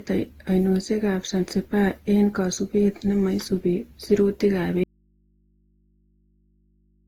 ainosiek ab Zanzibar eng� kasubeet nemesubii sirutik ab